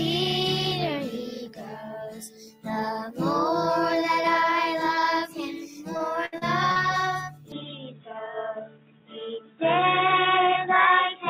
sweeter he grows. The more that I love him, more love he bestows. Each day is like